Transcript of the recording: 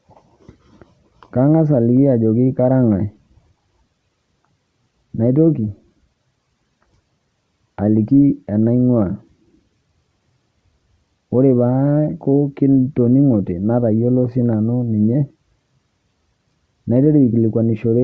Kangas aliki ajo kara nkae. Naitoki aliki enainkua ore peeku kitoninkote atayiolo sii nanu ninye, naiteru aikilikuanishore